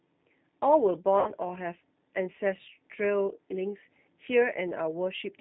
all were born or have ancestral links here and are worshipped